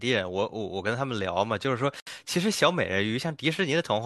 地人，我我我跟他们聊嘛，就是说，其实小美人鱼像迪士尼的童